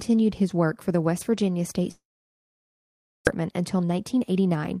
continued his work for the West Virginia State Department until 1989,